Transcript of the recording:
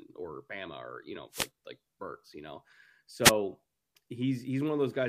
or Bama or you know like like Burks, you know, so he's he's one of those guys